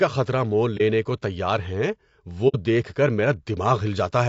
کا خطرہ مول لینے کو تیار ہیں وہ دیکھ کر میرا دماغ ہل جاتا